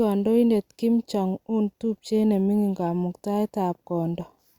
kandoindet Kim Jong-un tupchet ne ming'in kamuktaet ab kondo